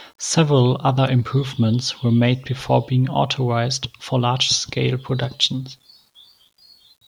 Several other improvements were made before being authorized for large-scale production.